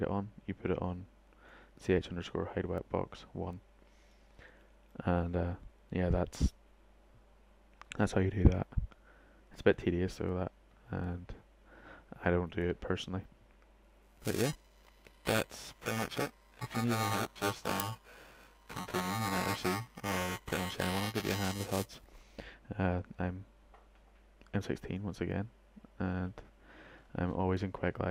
it on you put it on ch underscore hide weapon box 1 and uh, yeah, that's that's how you do that. It's a bit tedious, so that, and I don't do it personally. But yeah, that's pretty much it. If you need any help, just uh, continue and let see, or pretty much anyone will give you a hand with HUDs. Uh, I'm EmSixTeen once again, and I'm always in Quake